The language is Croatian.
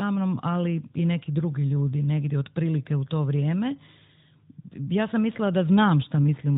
mnom, ali i neki drugi ljudi negdje otprilike u to vrijeme, ja sam mislila da znam šta mislim